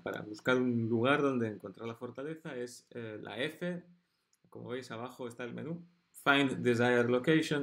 buscar un lugar donde encontrar la fortaleza es eh, la F. Como veis, abajo está el menú Find Desired Location,